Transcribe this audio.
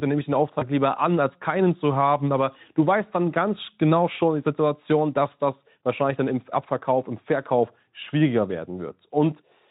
dann nehme ich den Auftrag lieber an, als keinen zu haben. Aber du weißt dann ganz genau schon die Situation, dass das wahrscheinlich dann im Abverkauf, im Verkauf schwieriger werden wird. Und